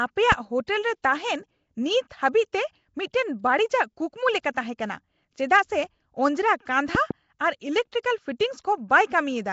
ᱟᱯᱮᱭᱟᱜ ᱦᱳᱴᱮᱞ ᱨᱮ ᱛᱟᱦᱮᱱ ᱱᱤᱛ ᱦᱟᱹᱵᱤᱡᱛᱮ ᱢᱤᱫᱴᱟᱝ ᱵᱟᱹᱲᱤᱚᱡ ᱠᱩᱠᱢᱩ ᱞᱮᱠᱟ ᱛᱟᱦᱮᱸᱠᱟᱱᱟ ᱪᱮᱫᱟᱜ ᱥᱮ ᱚᱡᱨᱟ ᱠᱟᱸᱫᱦᱟ ᱟᱨ ᱤᱞᱮᱠᱴᱨᱤᱠᱟᱞ ᱯᱷᱤᱴᱤᱝᱥ ᱠᱚ ᱵᱟᱭ ᱠᱟᱹᱢᱤᱭᱮᱫᱟ